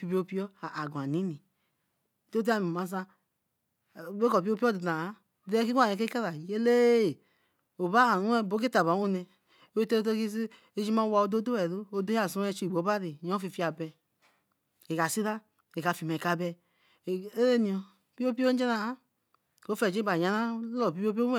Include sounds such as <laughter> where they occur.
pepiopio ah aguan nini ami nasan bekor bay piodo nah ki kara yellae oba aru eba ki taba nne <unintelligible> ododo enu odoyo sewn chu obari refiefie aben eka sira eka fimekabe arenu piompiom geran oku ofegin ba yaran lor piompiom